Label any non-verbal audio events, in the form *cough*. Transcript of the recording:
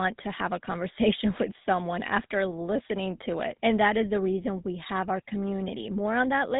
to have a conversation *laughs* with someone after listening to it. And that is the reason we have our community. More on that